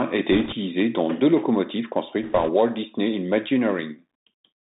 étaient utilisés dont deux locomotives construites par Walt Disney Imagineering.